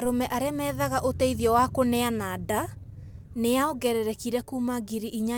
Arũme aria meethaga ũteithio wa kuneana ndaa niyaongererekire kuuma ngiri inyanya